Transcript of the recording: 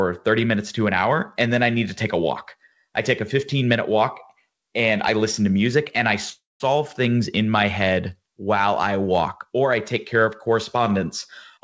30 minutes to an hour, and then I need to take a walk. I take a 15 minute walk and I listen to music and I solve things in my head while I walk, or I take care of correspondence